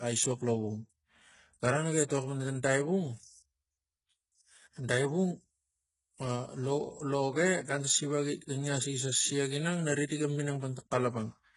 aisok lovung gara naga etok pana tang daivung daivung ah lo- lo loge gan ta siva tang ngias gise siag ginang nari rikse minang pantang xalapang.